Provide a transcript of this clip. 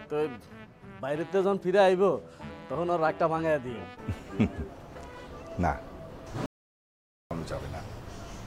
তো তো যখন ফিরে আইব তখন ওর রাগটা ভাঙাইয়া দিয়ে না ভাঙানো যাবে না